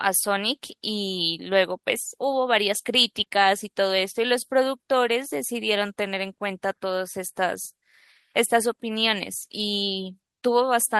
a Sonic y luego pues hubo varias críticas y todo esto y los productores decidieron tener en cuenta todas estas, estas opiniones y tuvo